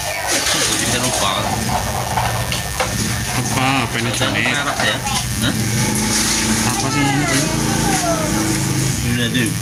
jadi kita lupa. apa ini ya. Hah? Apa sih ini? Sudah